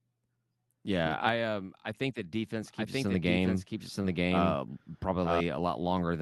Yeah, I um I think that defense keeps us in the game uh probably a lot longer